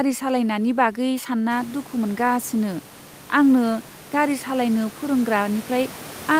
गारि सालायनायनि बागै सानना दुखु मोनगासिनो, आंनो गारि सालायनो फोरोंग्रानिफ्राय